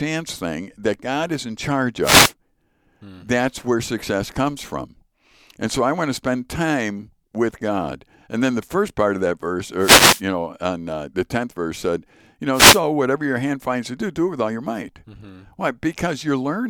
chance thing that God is in charge of, hmm. that's where success comes from. And so I want to spend time with God. And then the first part of that verse, or you know, on uh, the tenth verse said, you know, so whatever your hand finds to do, do it with all your might. Mm-hmm. Why? Because you're learning